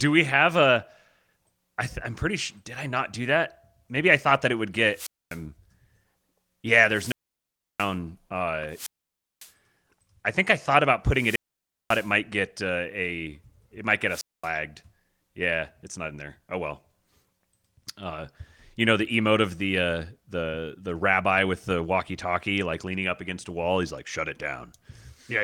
Do we have a? I am pretty sure. Did I not do that? Maybe I thought that it would get. Yeah, down uh, I think I thought about might get uh, a it might get flagged. Yeah, it's not in there. Oh well. Uh, you know the emote of the uh, the the rabbi with the walkie-talkie, like leaning up against a wall. He's like, "Shut it down." Yeah,